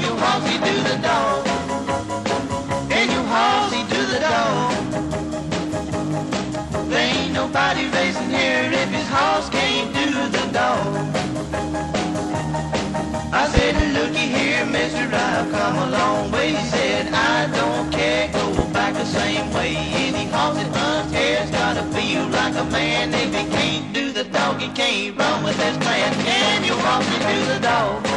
long way. He said, I don't care, go back the same way. Any he that runs hare gotta feel like a man. If he can't do the dog, he can't run with his plan. Can you horse do the dog?